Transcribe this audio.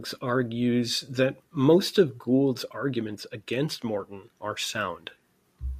argues that most of Gould's arguments against Morton are sound.